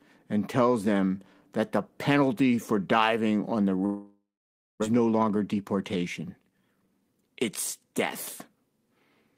and tells them that the penalty for diving on the wreck is no longer deportation, it's death.